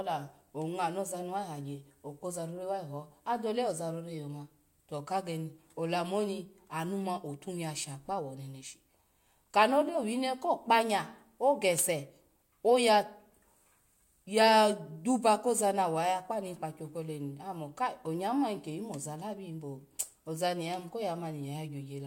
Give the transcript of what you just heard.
hihola ongma naza ni wayig hagya okpozarora wo yiho adole ozarora yoma toka geni olamu oni, anu ma otu yasha kpawo neneshi, kano gyo wine ko kpa nya ogese yaya duba koza no yaya kpa nu ikpakyo kole ni oya mo kai onya hima ke yu mo zalabi nymo ozani ya yima koya maninyyaya gyo gya